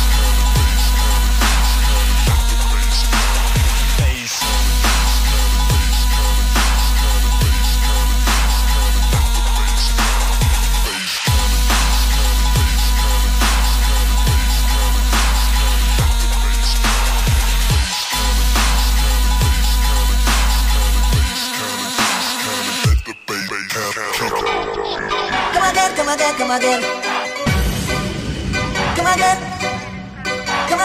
again, come again, come again. Come again. Come